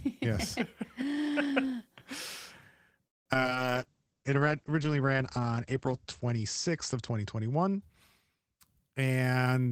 yes. uh, it originally ran on April 26th of 2021. And